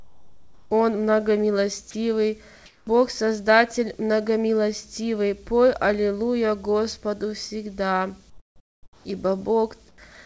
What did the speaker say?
Он многомилостивый, Бог Создатель многомилостивый, пой Аллилуйя Господу всегда, ибо Бог